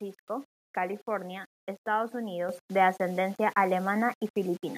Francisco, California, Estados Unidos, de ascendencia alemana y filipina.